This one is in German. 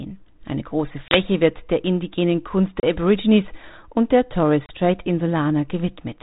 Eine große Fläche wird der indigenen Kunst Aborigines und der Torres Strait Insulaner gewidmet.